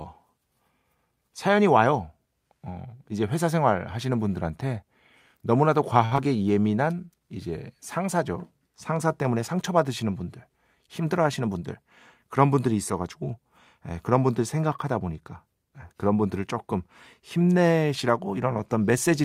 사연이 와요. 어, 이제 회사 생활 하시는 분들한테 너무나도 과하게 예민한 이제 상사죠. 상사 때문에 상처받으시는 분들, 힘들어 하시는 분들, 그런 분들이 있어가지고, 예, 그런 분들 생각하다 보니까, 예, 그런 분들을 조금 힘내시라고 이런 어떤 메시지를